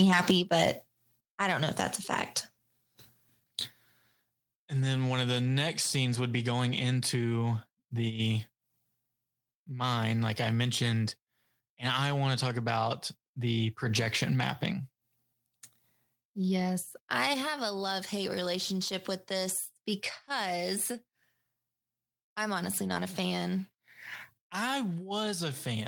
happy, but I don't know if that's a fact. And then one of the next scenes would be going into the mine, like I mentioned. And I want to talk about the projection mapping. Yes, I have a love hate relationship with this because I'm honestly not a fan. I was a fan.